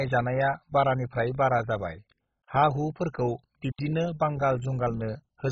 जानाया बारानिफ्राय बारा जाबाय हा हु फोरखौ बिब्दिनो बांगाल जुंगालनो